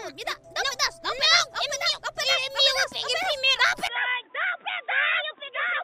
me dá! Dá um pedaço! Dá um pedaço! Dá um pedaço! Dá um pedaço! Eu peguei primeiro! Dá um pedaço! Dá um pedaço! Eu peguei dá um